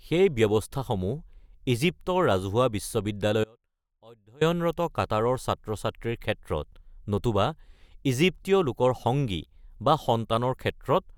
সেই ব্যৱস্থাসমূহ ইজিপ্তৰ ৰাজহুৱা বিশ্ববিদ্যালয়ত অধ্যয়নৰত কাটাৰৰ ছাত্ৰ-ছাত্ৰীৰ ক্ষেত্ৰত, নতুবা ইজিপ্তীয় লোকৰ সংগী বা সন্তানৰ ক্ষেত্ৰত